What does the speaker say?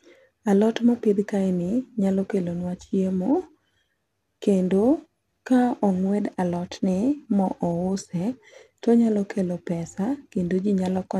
alot mopidh kae ni nyalo kelonwa chiemo. Kendo ka ong'wed alotni ma ouse, tonyalo kelo pesa kendo ji nyalo